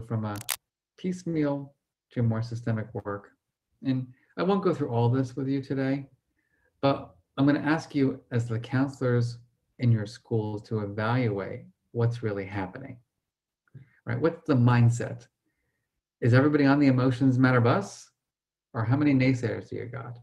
from a piecemeal to more systemic work. And I won't go through all this with you today, but I'm going to ask you as the counselors in your schools to evaluate what's really happening. Right? What's the mindset? Is everybody on the emotions matter bus? Or how many naysayers do you got?